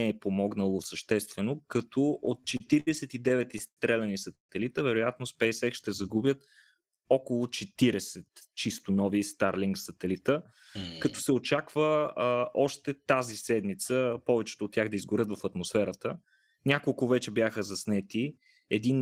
е помогнало съществено, като от 49 изстреляни сателита, вероятно SpaceX ще загубят около 40 чисто нови Starlink сателита, mm. като се очаква а, още тази седмица повечето от тях да изгорят в атмосферата. Няколко вече бяха заснети. Един